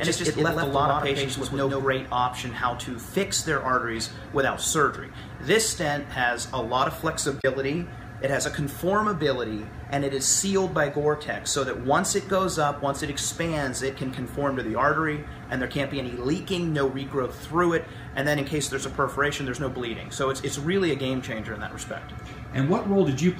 and it just, it left a lot of patients with no great option how to fix their arteries without surgery. This stent has a lot of flexibility, it has a conformability and it is sealed by Gore-Tex so that once it goes up, once it expands, it can conform to the artery and there can't be any leaking, no regrowth through it. And then in case there's a perforation, there's no bleeding. So it's, it's really a game changer in that respect. And what role did you